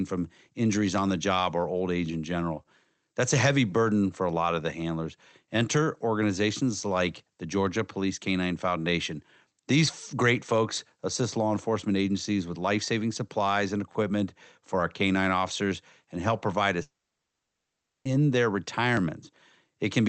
from injuries on the job or old age in general. That's a heavy burden for a lot of the handlers. Enter organizations like the Georgia Police Canine Foundation. These great folks assist law enforcement agencies with life saving supplies and equipment for our canine officers and help provide in their retirement. It can